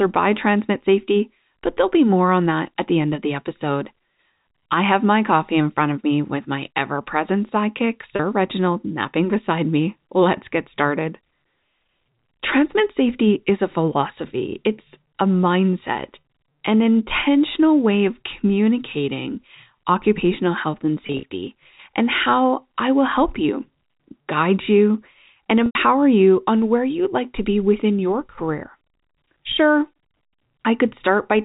by Transmit Safety, but there'll be more on that at the end of the episode. I have my coffee in front of me with my ever present sidekick, Sir Reginald, napping beside me. Let's get started. Transmit safety is a philosophy, it's a mindset, an intentional way of communicating occupational health and safety, and how I will help you, guide you, and empower you on where you'd like to be within your career. Sure, I could start by